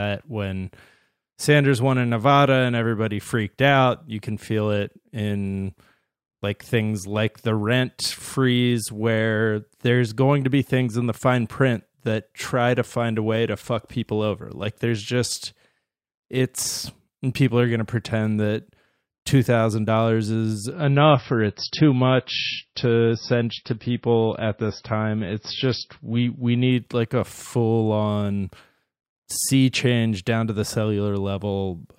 that when Sanders won in Nevada and everybody freaked out. You can feel it in like things like the rent freeze where there's going to be things in the fine print that try to find a way to fuck people over. Like there's just it's and people are going to pretend that $2,000 is enough or it's too much to send to people at this time. It's just we we need like a full on sea change down to the cellular level